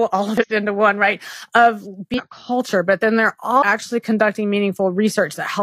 all of into one, right? Of that culture, but then they're also actually conducting meaningful research that helps